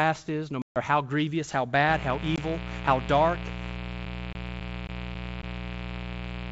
past is, no matter how grievous, how bad, how evil, how dark. It doesn't matter.